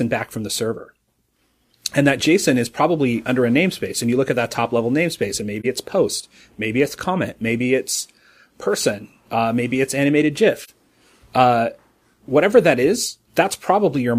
back from the server and that JSON is probably under a namespace. And you look at that top level namespace, and maybe it's post, maybe it's comment, maybe it's person, uh, maybe it's animated GIF. Uh, whatever that is, that's probably your